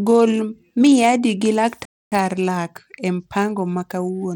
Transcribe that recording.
gol miadi gi laktar lak e mpango ma kauono